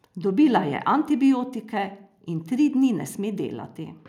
Dobila je antibiotike in tri dni ne sme delati.